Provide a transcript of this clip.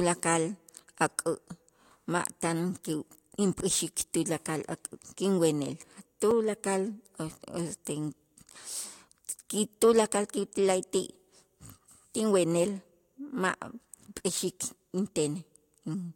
tulakal ak'ä' ma' tan kiw inpäxik tulakal ak'ä' kinwenel tulakal es- esten ki tulakal ki ti la'ayti' tinwenel ma' p'i'ixik intenej in-